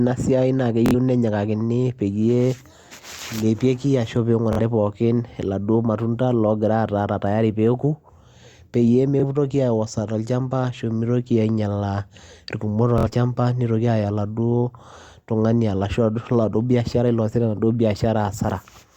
enaduo siai naa keyieu nenyikakini peyie epiki ashu pingurari pookin iladuo matunda lotaa tayari peku peyie mitoki aiwosa tolchamaba ashu mitoki ainyiala irkumok tolchamba , nitoki aya oladuo tungani ashu oladuoo biasharai loasita enaduoo biashara asara.